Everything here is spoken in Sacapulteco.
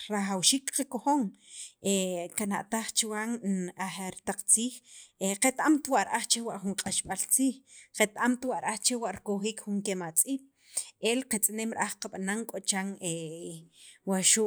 rajawxiik qakojon kana'taj chuwan ajeer taq tziij qet- amt wa ra'aj chewa' jun q'axb'al taq tziij qet- amt wa ra'aj chewa' rikojiik jun kematz'iib', el qetz'eneem ra'aj qab'anan k'o chan wa xu'